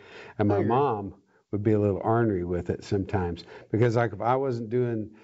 And my mom would be a little ornery with it sometimes because, like, if I wasn't doing